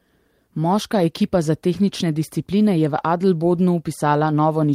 Moška ekipa za tehnične discipline je v Adelbodnu vpisala novo